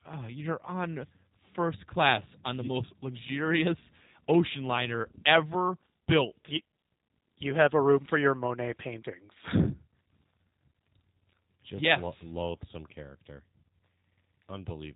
ah, oh, you're on first class on the most luxurious ocean liner ever built. You, you have a room for your Monet paintings. just yes. lo- loathsome character. Unbelievable.